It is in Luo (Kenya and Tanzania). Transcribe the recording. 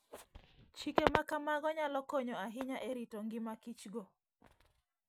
Chike ma kamago nyalo konyo ahinya e rito ngima Kichgo.